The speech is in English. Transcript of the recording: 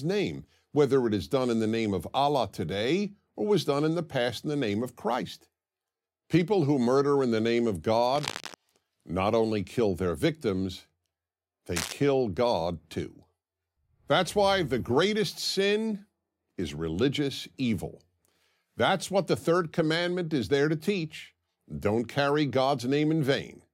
name, whether it is done in the name of Allah today or was done in the past in the name of Christ. People who murder in the name of God not only kill their victims, they kill God too. That's why the greatest sin is religious evil. That's what the third commandment is there to teach. Don't carry God's name in vain.